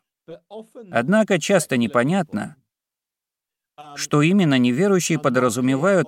Однако часто непонятно, что именно неверующие подразумевают